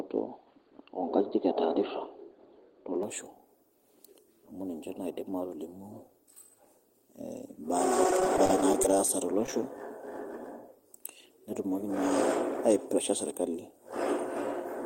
oonkajijik etaarifa te losho amu ninche nadim aatolimu mbaa naagira aasa to loshoo netumoki naa aipresha serikali